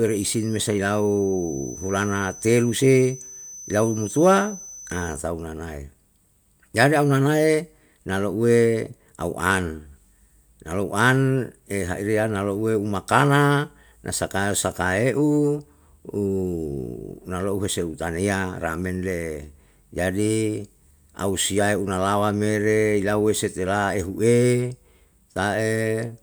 sin me sai lau hulana telu se lau mutua tau nanae. Jadi au nanae nalouwe au an, na lou an ehaire ana louwe umakana na sakae sakaheu, u nalou hese utaniya ramen le'e. Jadi au siyae unaawa me re ilaue setelah ehue, tae,